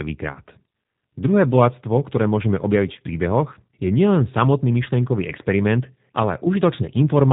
prvýkrát. Druhé bohatstvo, ktoré môžeme objaviť v príbehoch, je nielen samotný myšlenkový experiment, ale užitočné